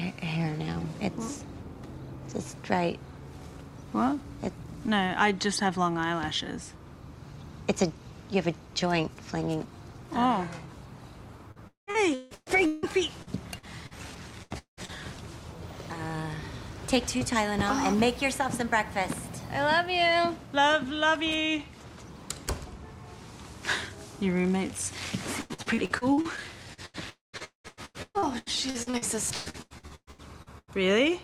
hair now. It's what? just right. What? It, no, I just have long eyelashes. It's a you have a joint flinging. Oh. Yay! Free coffee. Take two Tylenol and make yourself some breakfast. I love you. Love, love you. Your roommates seems pretty cool. Oh, she's my sister. Really?